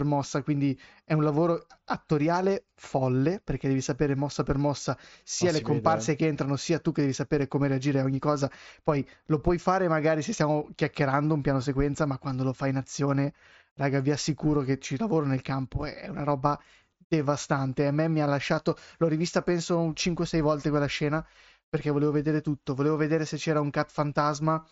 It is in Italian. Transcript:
mossa, quindi è un lavoro attoriale folle, perché devi sapere mossa per mossa sia le comparse vede. Eh. che entrano, sia tu che devi sapere come reagire a ogni cosa. Poi lo puoi fare magari se stiamo chiacchierando un piano sequenza, ma quando lo fai in azione, raga, vi assicuro che ci lavoro nel campo, è una roba devastante. A me mi ha lasciato, l'ho rivista penso 5-6 volte quella scena, perché volevo vedere tutto, volevo vedere se c'era un cat fantasma